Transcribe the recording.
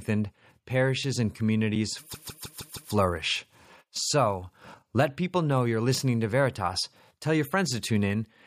strengthened, parishes and communities flourish. So, let people know you're listening to Veritas, tell your friends to tune in,